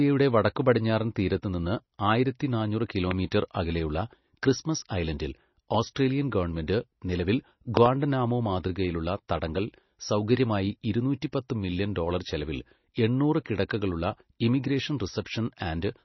വടക്കുപടിഞ്ഞാറൻ തീരത്ത് നിന്ന് ആയിരത്തി നാന്നൂറ് കിലോമീറ്റർ അകലെയുള്ള ക്രിസ്മസ് ഐലൻഡിൽ ഓസ്ട്രേലിയൻ ഗവൺമെന്റ് നിലവിൽ ഗ്വാണ്ടനാമോ മാതൃകയിലുള്ള തടങ്കൽ സൗകര്യമായി ഇരുന്നൂറ്റി പത്ത് മില്യൺ ഡോളർ ചെലവിൽ എണ്ണൂറ് കിടക്കകളുള്ള ഇമിഗ്രേഷൻ റിസപ്ഷൻ ആൻഡ്